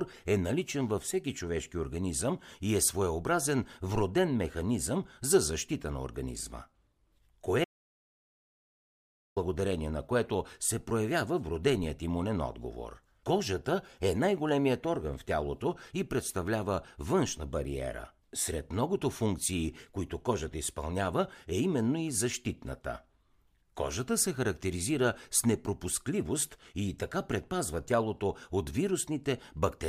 е наличен във всеки човешки организъм и е своеобразен вроден механизъм за защита на организма. Кое благодарение на което се проявява вроденият имунен отговор? Кожата е най-големият орган в тялото и представлява външна бариера. Сред многото функции, които кожата изпълнява, е именно и защитната. Кожата се характеризира с непропускливост и така предпазва тялото от вирусните,